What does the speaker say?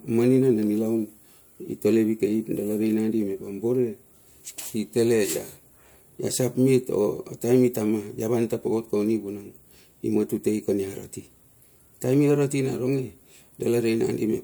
manina na nilaun i tole vikei tar rei nandi mep abore, i tale ia sapmit o. taem itama, ia vantapokoi kauni vunang ia matutei kan ia arati. A taem i arati naronge, dala rei nandi mep